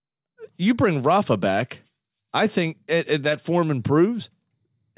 you bring Rafa back I think it, it, that form improves.